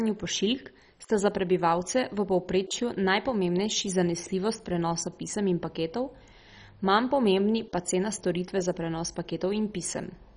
pošiljk sta za prebivalce v povprečju najpomembnejši zanesljivost prenosa pisem in paketov, manj pomembni pa cena storitve za prenos paketov in pisem.